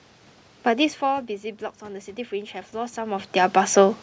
but these four busy blocks on the city fringe have lost some of their bustle